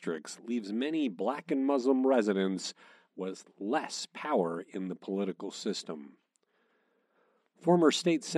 districts leaves many black and Muslim residents with less power in the political system. Former State